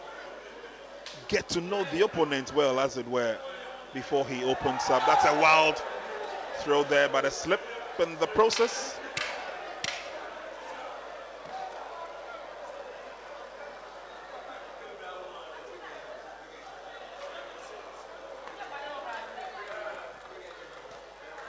get to know the opponent well, as it were, before he opens up. That's a wild throw there, but a slip in the process.